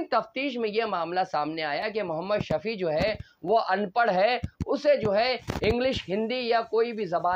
तफ्तीश में यह मामला सामने आया कि मोहम्मद शफ़ी जो है वो अनपढ़ है उसे जो है इंग्लिश हिंदी या कोई भी ज़बान